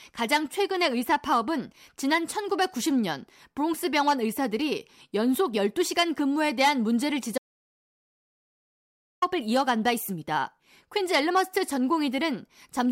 가장 최근의 의사 파업은 지난 1990년 브롱스 병원 의사들이 연속 12시간 근무에 대한 문제를 파업을 이어간 바 있습니다. 퀸즈 엘르머스트 전공의들은